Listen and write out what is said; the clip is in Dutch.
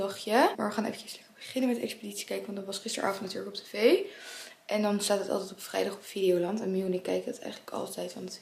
dagje. Maar we gaan eventjes lekker beginnen met expeditie kijken. Want dat was gisteravond natuurlijk op tv. En dan staat het altijd op vrijdag op Videoland. En Mio en ik kijken het eigenlijk altijd, want dat